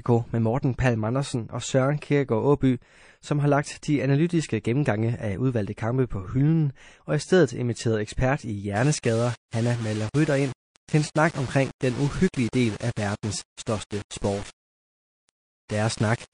med Morten Palm Andersen og Søren Kierkegaard Åby, som har lagt de analytiske gennemgange af udvalgte kampe på hylden, og i stedet inviteret ekspert i hjerneskader, Hanna Maller Rytter ind, til en snak omkring den uhyggelige del af verdens største sport. Deres snak